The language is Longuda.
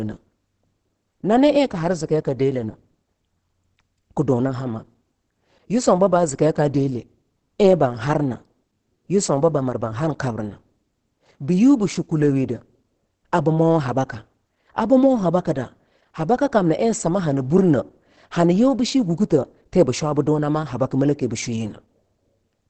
nani ein kii har zikiyaka delehe ne kii dunin hamma yii sunbah ba zikigaka deleh ein ban harna yisunba bamir ban har kabrina biyu bu shue kulewide bii mowa habaka abii mo habakida habakakamna in imma hani burne hani yubi she gugute tii bii shwa bi dunama habaki mile ki bii shueyine